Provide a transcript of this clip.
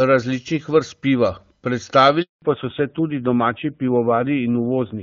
različnih vrst piva, predstavili pa so se tudi domači pivovarji in uvozniki.